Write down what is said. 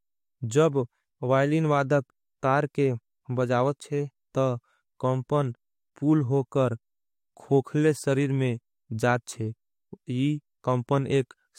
जब वाइलिन वादक तार के बजावत छे ता कामपन पूल होकर। खोखले सरीर में जाथ छे यी कामपन एक